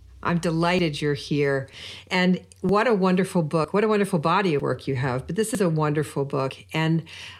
I'm delighted you're here. And what a wonderful book. What a wonderful body of work you have. But this is a wonderful book. And